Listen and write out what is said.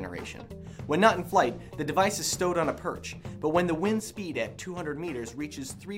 generation. When not in flight, the device is stowed on a perch, but when the wind speed at 200 meters reaches